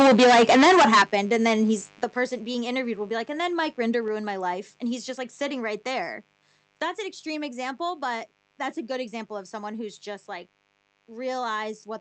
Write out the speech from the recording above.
will be like and then what happened and then he's the person being interviewed will be like and then mike rinder ruined my life and he's just like sitting right there that's an extreme example but that's a good example of someone who's just like realized what